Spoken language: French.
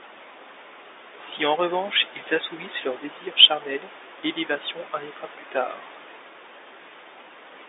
Si en revanche ils assouvissent leur désir charnel, l'élévation arrivera plus tard.